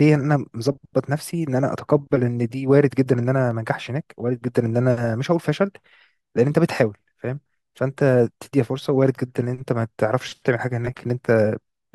انا مظبط نفسي ان انا اتقبل ان دي وارد جدا ان انا ما انجحش هناك وارد جدا ان انا مش هقول فشل لان انت بتحاول فاهم فانت تديها فرصه وارد جدا ان انت ما تعرفش تعمل حاجه هناك ان انت